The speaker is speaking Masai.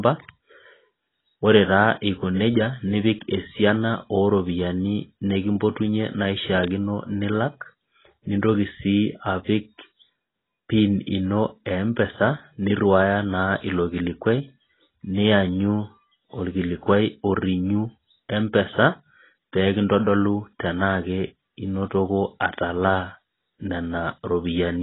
number ore taa eiko nejia nipik esiana oo ropiani nikimpotunye naishakino nilak nintoki sii apik pin ino ee mpesa niriwa naa elo kilikuai nianyu orkilikuai orinyu mpesa pee kintolu tenaa enotoko atalaa Nena ropiani